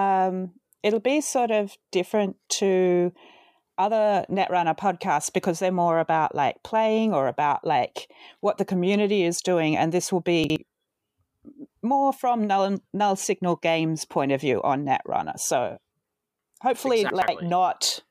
um, it'll be sort of different to other netrunner podcasts because they're more about like playing or about like what the community is doing and this will be more from null, null signal games point of view on netrunner so hopefully exactly. like not